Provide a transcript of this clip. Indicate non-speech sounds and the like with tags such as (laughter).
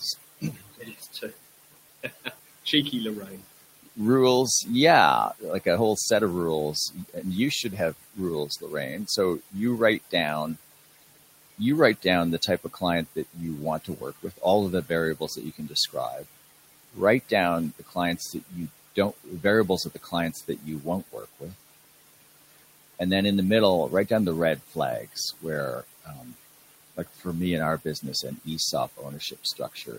it is two. (laughs) Cheeky Lorraine rules yeah like a whole set of rules and you should have rules lorraine so you write down you write down the type of client that you want to work with all of the variables that you can describe write down the clients that you don't variables of the clients that you won't work with and then in the middle write down the red flags where um, like for me in our business an esop ownership structure